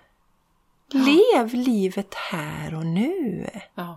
Ja. Lev livet här och nu! Ja.